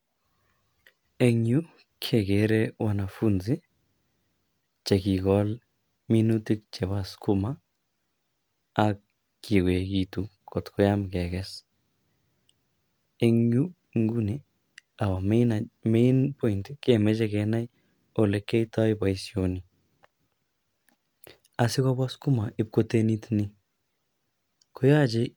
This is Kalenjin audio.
en yuu kegeree wanafunzi chegigool minutik chebo skuma ak kiegitun kot koyaam keges, en yuu nguni, omiin kemoche kenai olegiyoitoo boishoni , asigobwaa sukuma iib kotenit nii koyoche